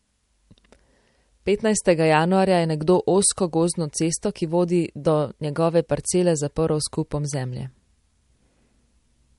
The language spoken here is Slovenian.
Petnajstega januarja je nekdo ozko gozdno cesto, ki vodi do njegove parcele, zaprl s kupom zemlje.